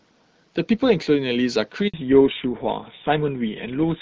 the people included in the list are Chris Yeo Siew Hua Simon Wee and Loh